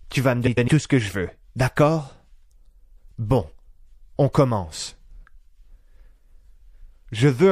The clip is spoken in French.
tu vas me donner tout ce que je veux, d'accord Bon, on commence. Je veux